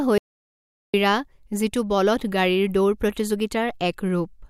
হৈছে ক্ৰীড়া যিটো বলধ গাড়ীৰ দৌৰ প্ৰতিযোগিতাৰ এক ৰূপ।